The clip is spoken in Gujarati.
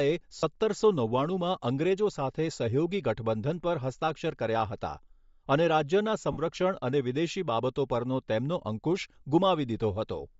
સત્તરસો નવાણુંમાં અંગ્રેજો સાથે સહયોગી ગઠબંધન પર હસ્તાક્ષર કર્યા હતા અને રાજ્યના સંરક્ષણ અને વિદેશી બાબતો પરનો તેમનો અંકુશ ગુમાવી દીધો હતો.